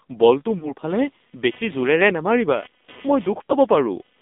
বলটো ফালে বেছি জোৰেৰে নামাৰিবা। মই দুখ পাব পাৰোঁ।